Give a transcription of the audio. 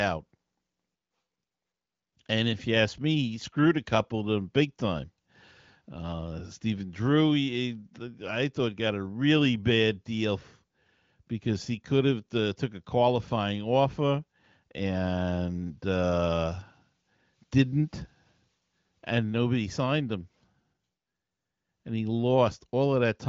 out. And if you ask me, he screwed a couple of them big time. Uh, Stephen Drew, he, he, I thought got a really bad deal f- because he could have uh, took a qualifying offer and uh, didn't, and nobody signed him and he lost all of that